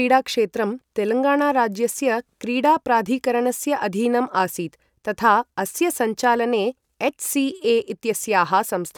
क्रीडाक्षेत्रं तेलङ्गाणाराज्यस्य क्रीडाप्राधिकरणस्य अधीनम् आसीत्, तथा अस्य सञ्चालने एच्.सी.ए.इत्यस्याः